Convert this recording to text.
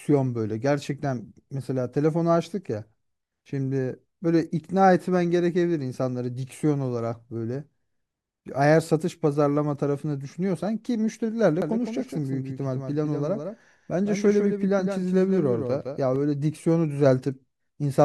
diksiyon böyle. Gerçekten mesela telefonu açtık ya. Şimdi böyle ikna etmen gerekebilir insanları diksiyon olarak böyle. Eğer satış pazarlama tarafını düşünüyorsan ki müşterilerle konuşacaksın büyük ihtimal plan olarak. Bence şöyle bir plan çizilebilir orada. Ya böyle diksiyonu düzeltip